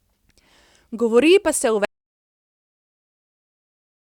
Govori pa se o